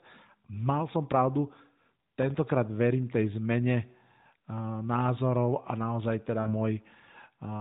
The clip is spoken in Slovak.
Mal som pravdu, tentokrát verím tej zmene názorov a naozaj teda môj